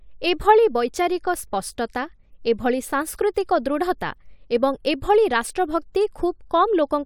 ଏଭଳି ବୈଚାରିକ ସ୍ପଷ୍ଟତା, ଏଭଳି ସାଂସ୍କୃତିକ ଦୃଢ଼ତା ଏବଂ ଏଭଳି ରାଷ୍ଟ୍ରଭକ୍ତି ଖୁବ୍ କମ୍ ଲୋକଙ୍କ